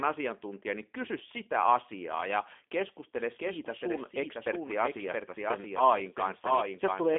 asiantuntija, niin kysy sitä asiaa ja keskustele siitä sun asiasta sen AIN kanssa, niin sieltä tulee